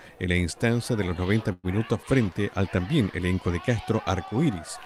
en la instancia de los 90 minutos frente al también elenco de Castro Arcoiris.